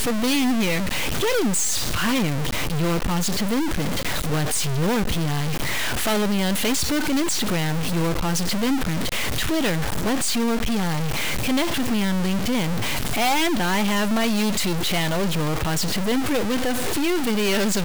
for being here. Get inspired. Your Positive Imprint. What's your PI? Follow me on Facebook and Instagram, Your Positive Imprint, Twitter, What's Your PI? Connect with me on LinkedIn. And I have my YouTube channel, Your Positive Imprint, with a few videos